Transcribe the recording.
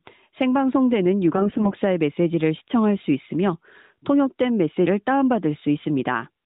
생방송되는 유광수 목사의 메시지를 시청할 수 있으며 통역된 메시지를 다운받을 수 있습니다.